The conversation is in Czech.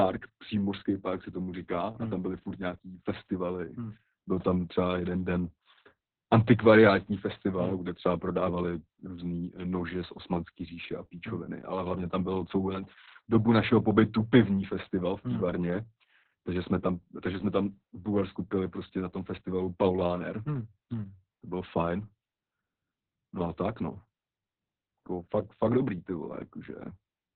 park, přímořský park se tomu říká, a hmm. tam byly furt nějaký festivaly. Hmm. Byl tam třeba jeden den antikvariátní festival, hmm. kde třeba prodávali různé eh, nože z osmanský říše a píčoviny, hmm. ale hlavně tam bylo celou dobu našeho pobytu pivní festival v té hmm. Varně, takže jsme, tam, takže jsme tam v Bulharsku pili prostě na tom festivalu Paulaner. Hmm. Hmm. To bylo fajn. No a tak no jako fakt, fakt dobrý, ty vole, jakože.